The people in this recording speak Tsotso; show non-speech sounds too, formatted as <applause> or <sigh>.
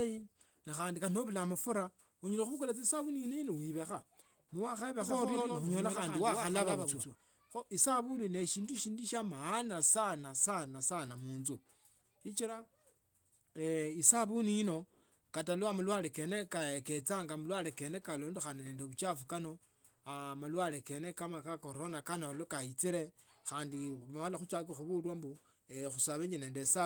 bulayi na khandi kali obula mafura unyala khubukhula esabuni ino no ubakha nokhabaka orico nonyola khandi wakhalaba buchwa kho esabuni ne shindu shindig shia maana sana sana munzu sichila <hesitation> esabuni inokata malalwi kene kechanga malalwe kene kali nendi buchafu buno amalalwe keno kama korona kabolwa kechile kandi nochiaka kubohoa mbui <hesitation> kwabile nende